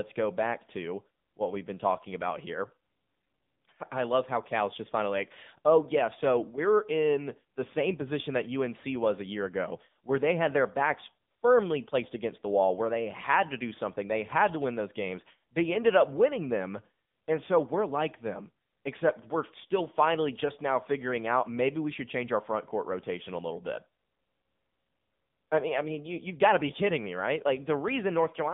let's go back to what we've been talking about here. I love how Cal's just finally like, oh, yeah, so we're in the same position that UNC was a year ago, where they had their backs firmly placed against the wall, where they had to do something. They had to win those games. They ended up winning them. And so we're like them, except we're still finally just now figuring out maybe we should change our front court rotation a little bit. I mean, I mean, you you've got to be kidding me, right? Like the reason North Carolina